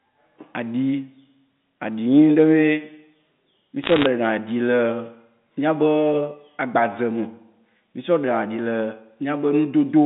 Aɖi, aɖi nyi nuɖe be mí tsɔ ɖena eɖi le mía be agbadze me. Mí tsɔ ɖena ɖi le mía be nudodowo,